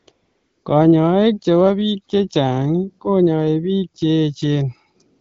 Kanyaik chepo piik cheechen konyai piik cheechen